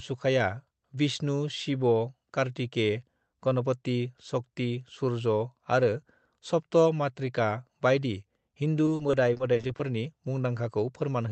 मुसुखाया विष्णु, शिव, कार्तिकेय, गणपति, शक्ति, सूर्य आरो सप्त मातृका बायदि हिन्दु मोदाइ-मोदाइजोफोरनि मुंदांखाखौ फोरमान